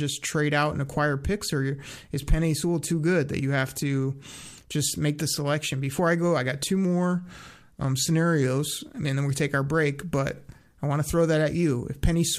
just trade out and acquire picks or is Penei Sewell too good that you have to just make the selection? Before I go, I got two more um, scenarios I and mean, then we take our break, but I want to throw that at you. If Penei